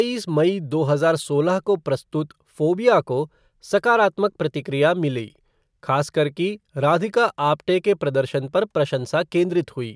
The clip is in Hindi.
मई दो हजार सोलह को प्रस्तुत फ़ोबिया को सकारात्मक प्रतिक्रिया मिली, खास कर कि राधिका आप्टे के प्रदर्शन पर प्रशंसा केंद्रित हुई।